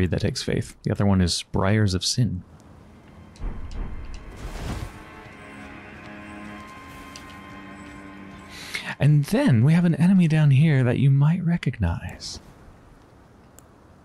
that takes faith. The other one is Briars of Sin. And then we have an enemy down here that you might recognize.